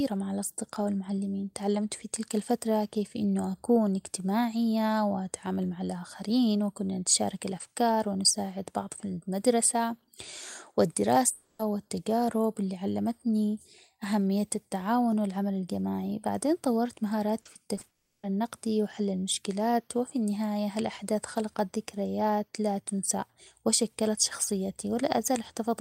مع الأصدقاء ،والمعلمين ، تعلمت في تلك الفتره كيف إنه أكون اجتماعية، وأتعامل مع الآخرين ،وكنا نتشارك الأفكار ،ونساعد بعض في -ال- المدرسة ،والدراسة ، والتجارب اللي علمتني أهمية التعاون ،والعمل الجماعي، بعدين طورت مهاراتي في التفكير النقدي ، وحل المشكلات وفي النهاية هالأحداث خلقت ذكريات لا تنسى ،وشكلت شخصيتي ولا أزال أحتفظ